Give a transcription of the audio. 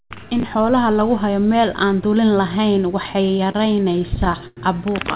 In xoolaha lagu haayo meel aan dulin lahayn waxay yaraynaysaa caabuqa.